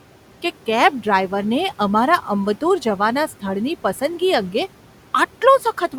કે કેબ ડ્રાઈવરને અમારા અંબત્તુર જવાના સ્થળની પસંદગી અંગે આટલો સખત